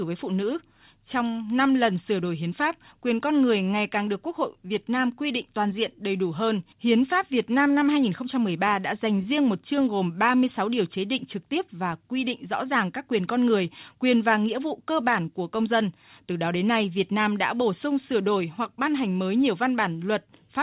với phụ nữ, trong 5 lần sửa đổi hiến pháp, quyền con người ngày càng được Quốc hội Việt Nam quy định toàn diện đầy đủ hơn. Hiến pháp Việt Nam năm 2013 đã dành riêng một chương gồm 36 điều chế định trực tiếp và quy định rõ ràng các quyền con người, quyền và nghĩa vụ cơ bản của công dân. Từ đó đến nay, Việt Nam đã bổ sung sửa đổi hoặc ban hành mới nhiều văn bản luật,